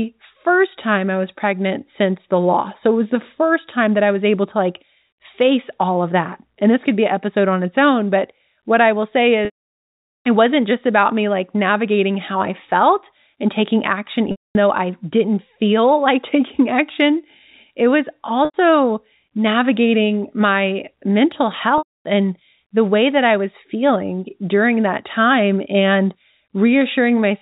first time I was pregnant since the loss, So it was the first time that I was able to like face all of that. And this could be an episode on its own, but what I will say is it wasn't just about me like navigating how I felt and taking action, though I didn't feel like taking action. It was also navigating my mental health and the way that I was feeling during that time and reassuring myself